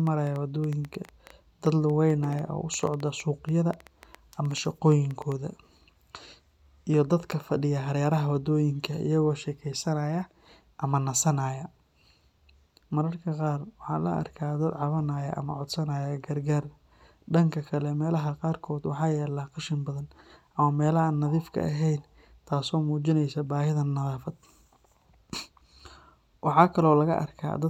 maraya waddooyinka, dad lugeynaya oo u socda suuqyada ama shaqooyinkooda, iyo dadka fadhiya hareeraha wadooyinka iyaga oo sheekeysanaya ama nasanaya. Mararka qaarna waxaa la arkaa dad cabanaya ama codsanaya gargaar. Dhanka kale, meelaha qaarkood waxaa yaalla qashin badan ama meelaha aan nadiifka ahayn taasoo muujinaysa baahida nadaafad. Waxaa kale oo laga arkaa dad